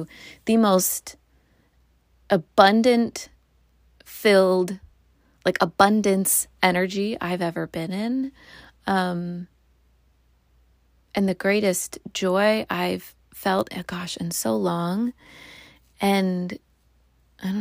the most abundant filled like abundance energy i've ever been in um and the greatest joy i've felt oh gosh in so long and I don't